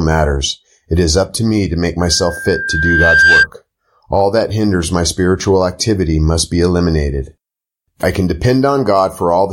matters. It is up to me to make myself fit to do God's work. All that hinders my spiritual activity must be eliminated. I can depend on God for all the